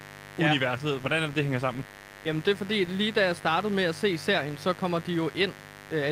Joey-universet. Ja. Hvordan er det, det hænger sammen? Jamen, det er fordi, lige da jeg startede med at se serien, så kommer de jo ind, øh,